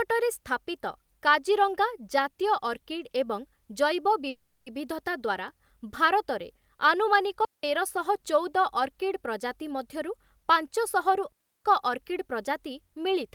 ନିକଟରେ ସ୍ଥାପିତ କାଜିରଙ୍ଗା 'ଜାତୀୟ ଅର୍କିଡ୍' ଏବଂ 'ଜୈବ ବିବିଧତା' ଦ୍ଵାରା ଭାରତରେ ଆନୁମାନିକ ତେରଶହ ଚଉଦ ଅର୍କିଡ୍ ପ୍ରଜାତି ମଧ୍ୟରୁ ପାଞ୍ଚଶହ ରୁ ଅଧିକ ଅର୍କିଡ୍ ପ୍ରଜାତି ମିଳିଥାଏ